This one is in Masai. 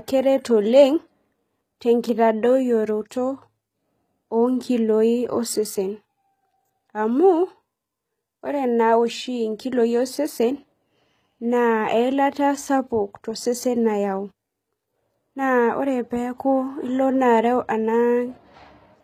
keret oleng tenkitadoyioroto onkiloi osesen amu ore oshi nkiloi osesen na eilata sapuk nayau na ore peaku ilo arew